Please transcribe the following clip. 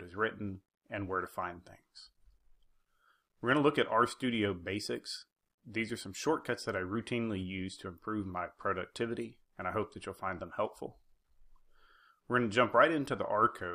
is written and where to find things. We're going to look at RStudio basics. These are some shortcuts that I routinely use to improve my productivity, and I hope that you'll find them helpful. We're going to jump right into the R code,